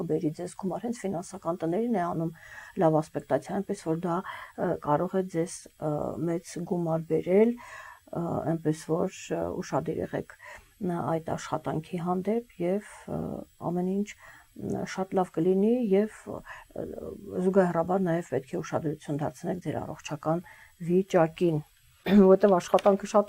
կբերի ձեզ գումար, հենց ֆինանսական տներին է անում լավ ասպեկտացիա, այնպես որ դա կարող է ձեզ մեծ գումար բերել, այնպես որ ուշադիր եղեք այդ աշխատանքի հանդեպ եւ ամեն ինչ շատ լավ կլինի եւ զուգահեռաբար նաեւ պետք է ուշադրություն դարձնեք ձեր առողջական վիճակին, որտեղ աշխատանքը շատ